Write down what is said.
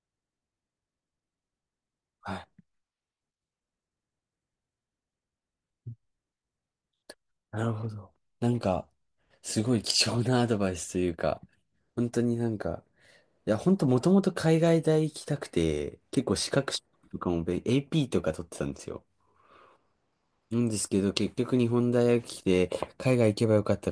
はいなるほど。なんか、すごい貴重なアドバイスというか、本当になんか、いや、本当もともと海外大行きたくて、結構資格とかもべん AP とか取ってたんですよ。なんですけど、結局日本大学来て、海外行けばよかった